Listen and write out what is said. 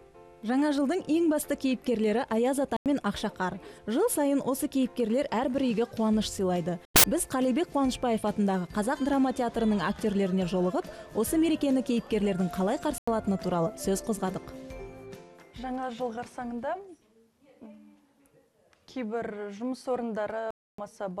жылдың ең басты кейіпкерлері аяз мен ақшақар жыл сайын осы кейіпкерлер әрбір үйге қуаныш сыйлайды біз қалибек қуанышбаев атындағы қазақ драма театрының актерлеріне жолығып осы мерекені кейіпкерлердің қалай қарсы туралы сөз қозғадық жаңа жыл қарсаңында кейбір жұмыс орындары болмаса